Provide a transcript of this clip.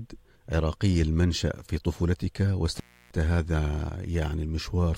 عراقي المنشأ في طفولتك واستكملت هذا يعني المشوار